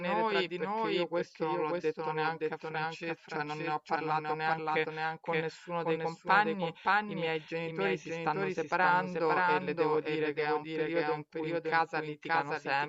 tra di noi, perché io questo non l'ho detto neanche a Francesco, cioè non ne ho parlato neanche con nessuno dei compagni, i miei genitori si stanno separando e le devo dire che è un periodo in cui in casa litigano